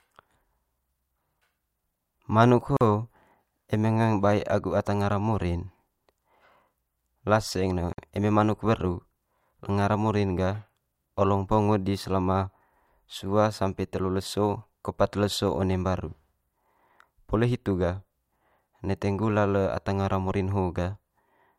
manuk ho eme ngoeng bae agu ata ngara mori'n, laseng ne eme manuk weru ngara mori'n gah olong pongo di selama sua sampe telu leso ko pat leso one mbaru. Poli hitu gah neteng gula le ata ngara mori'n ho gah